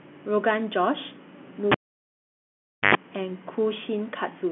Rogan Josh Mugi and Kushikatsu